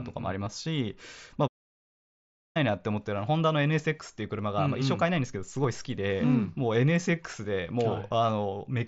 ーとかもありますし、まあ、ないなって思ってるのは、ホンダの NSX っていう車が、まあ、一生買えないんですけどすごい好きで、もう NSX でもう、はい、あのメ